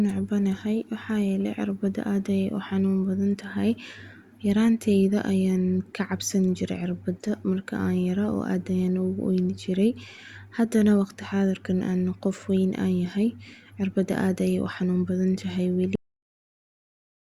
necbanahay waxaa yele cirbaada aad ayey u xanun badantahay, yaranteyda ayan ka cabsoni jire cirbaada, marki an yara aad ayan ogu oyni jire hada waqti xadirkan cirbaada aad ayan u xanun badantahay weli